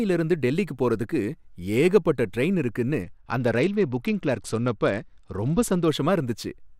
இருந்து டெல்லிக்கு போறதுக்கு ஏகப்பட்ட ட்ரெயின் இருக்குனு அந்த ரயில்வே புக்கிங் கிளார்க் சொன்னப்ப ரொம்ப சந்தோஷமா இருந்துச்சு.